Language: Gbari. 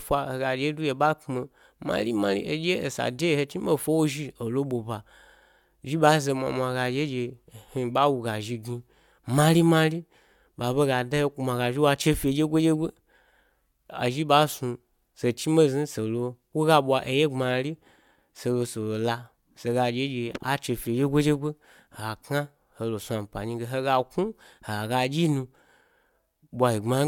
zofa hega ɗye du ɗye ba kpmi mari mari he ɗye esa de ye he chniɗe he fa wozhi e lo ɓo ba. Zhiba zo mwamwa hega ɗye ɗye fnu ɓawuga zhi du mari mari. Baɓe ga da he ye kuma ga zhi w ache fyo, ɗyegoi ɗyegoi. A zhiba snu se dmi ɓe zni ɓe lo ko ga ɓwa eye gbmari selo sele la sega ɗye ɗye a che fyo, ɗyego-ɗyegoi a-kna helo snu ampanyi ge hega knu hega ga ɗye nu-ɓwayi gbma